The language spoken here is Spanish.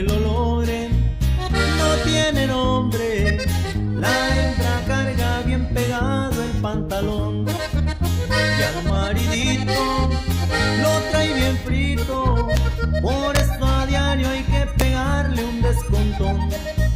lo logren. No tiene nombre. La hembra carga bien pegado el pantalón. frito. Por esto a diario hay que pegarle un descontón.